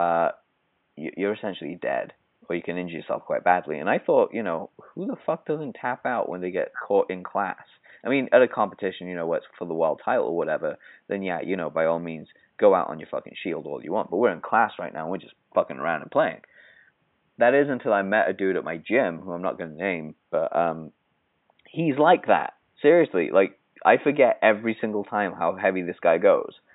uh, you're essentially dead or you can injure yourself quite badly. And I thought, you know, who the fuck doesn't tap out when they get caught in class? I mean, at a competition, you know, what's for the world title or whatever, then yeah, you know, by all means, go out on your fucking shield all you want. But we're in class right now and we're just fucking around and playing. That is until I met a dude at my gym who I'm not going to name, but um, he's like that. Seriously, like, I forget every single time how heavy this guy goes.